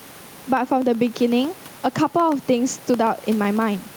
but from the beginning a couple of things stood out in my mind